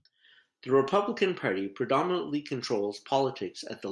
The Republican Party predominantly controls politics at the